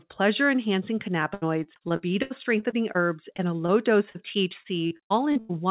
pleasure enhancing cannabinoids, libido strengthening herbs, and a low dose dose of THC all into